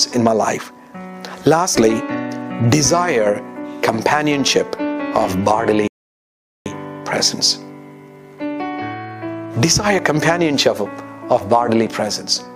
in my life. Lastly, desire companionship of bodily presence. Desire companionship of, bodily presence.